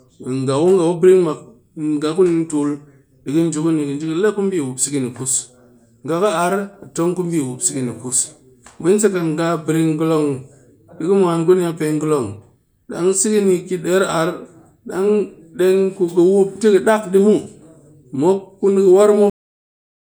nga ku nga ku brin ni tul de ke le bi wup sihi ni kus, nga ka ar ki le bi wup sihi ni kus, mwense de ka mwan ku ni a pe ngolon dang sihi ni ki der ar deng ku ka wup ti ka dak dɨ muw mop ku ka war mop mop